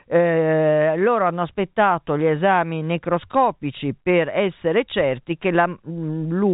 Eh, loro hanno aspettato gli esami necroscopici per essere certi che la mm,